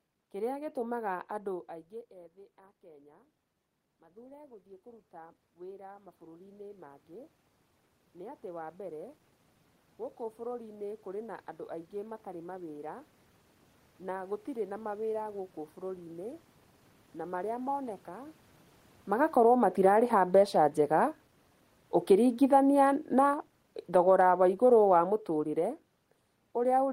Kĩrĩa gĩtũmaga andũ aingĩ ethĩ a Kenya, mathure gũthiĩ kũruta wĩra mabũrũri-inĩ mangĩ nĩ atĩ wa mbere, gũkũ bũrũri-inĩ kũrĩ na andũ aingĩ matarĩ mawĩra, na gũtirĩ na mawĩra gũkũ bũrũri-inĩ, na marĩa moneka, magakorwo atĩ matirarĩha mbeca njega, ũkĩringithania na thogora wa igũrũ wa mũtũrĩre, ũrĩa ũrĩ